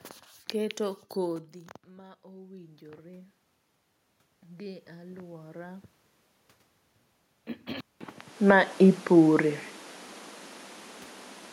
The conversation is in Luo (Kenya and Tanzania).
keto kodhi ma owinjore gi aluora ma ipure.